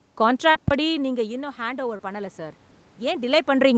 Contract படி நீங்க இன்னும் ஹேண்ட் ஓவர் பண்ணல சார். ஏன் டிலே பண்றீங்க?